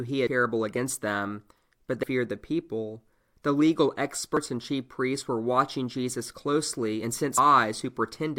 he had parable against them, but they feared the people the legal experts and chief priests were watching Jesus closely and sent spies who pretended